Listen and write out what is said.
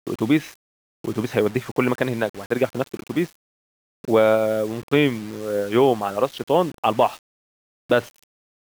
في اتوبيس واتوبيس هيوديك في كل مكان هناك وهترجع في نفس الاتوبيس و- ومقيم يوم على راس شيطان على البحر بس